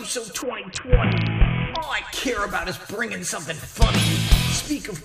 so 2020. All I care about is bringing something funny. Speak of